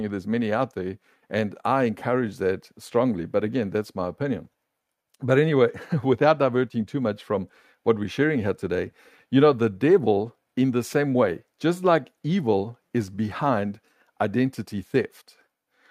you there's many out there and I encourage that strongly. But again, that's my opinion. But anyway, without diverting too much from what we're sharing here today, you know, the devil in the same way, just like evil is behind identity theft,